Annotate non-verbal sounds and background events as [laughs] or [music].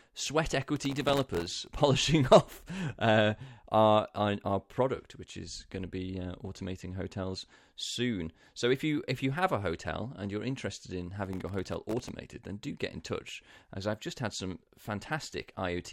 sweat equity developers [laughs] polishing off uh, our, our, our product, which is going to be uh, automating hotels soon. So if you if you have a hotel and you're interested in having your hotel automated, then do get in touch. As I've just had some fantastic IoT